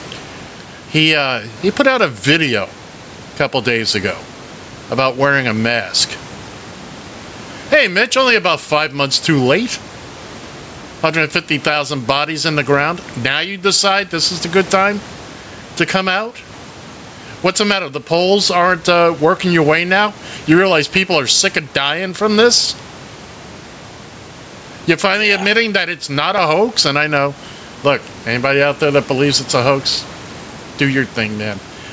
He uh, he put out a video a couple days ago about wearing a mask. Hey, Mitch, only about five months too late. 150,000 bodies in the ground. Now you decide this is the good time to come out? What's the matter? The polls aren't uh, working your way now? You realize people are sick of dying from this? You're finally yeah. admitting that it's not a hoax? And I know, look, anybody out there that believes it's a hoax, do your thing, man.